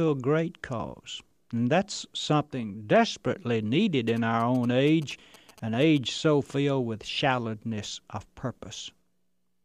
to a great cause. And that's something desperately needed in our own age, an age so filled with shallowness of purpose.